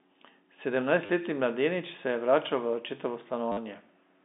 Sedemnajstletni mladenič se je vračal v očetovo stanovanje.